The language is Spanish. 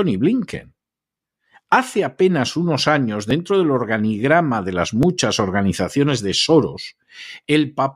Blinken. Hace apenas unos años, dentro del organigrama de las muchas organizaciones de Soros, el papá